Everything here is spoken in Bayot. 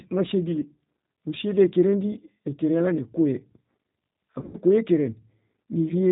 noŝedili. Múŝedekerẽdii ékeren elanekuoye. Ámikuoyekeren, níriedoḃi.